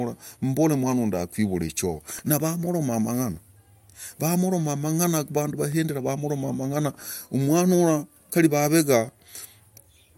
mmbole. mwanuyu ndakwivura ichova. navamoroma mang'ana. vamoroma mang'ana vandu vahindira vamoroma mang'ana, vamoroma mang'ana vamoroma mang'ana vandu vahindira vamoroma mang'ana umwanaura kari vavega.